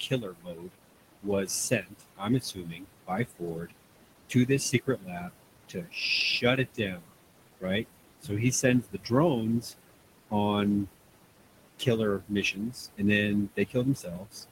killer mode was sent, I'm assuming, by Ford to this secret lab to shut it down. Right? So mm-hmm. he sends the drones on killer missions and then they kill themselves